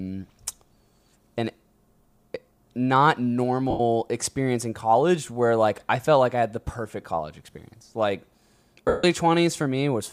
not normal experience in college where like I felt like I had the perfect college experience. Like early 20s for me was